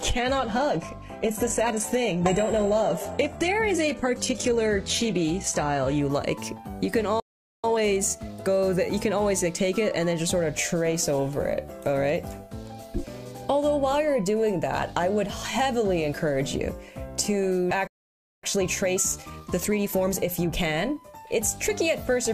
cannot hug. It's the saddest thing. They don't know love. If there is a particular chibi style you like, you can always go that you can always like, take it and then just sort of trace over it. All right. Although while you're doing that, I would heavily encourage you to actually trace the 3D forms if you can. It's tricky at first if